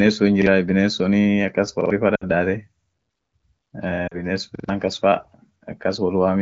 biness sun hinjiray binessunii akas fa wari fa dadaate, binessun bisan kas fa akas wolwamit